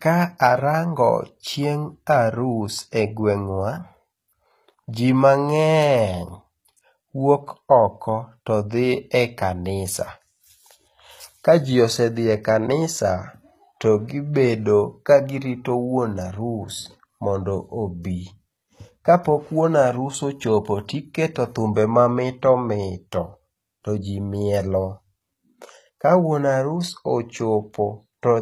Ka arango chieng arus e gweng wa ji mangeny wuok ok to dhi e kanisa ka ji osedhie kanisa to gi bedo ka girito wuon arus mondo obi ka pok wuon arus ochopo to iketo thumbe ma mito mito to ji mielo ka wuon arus ochopo to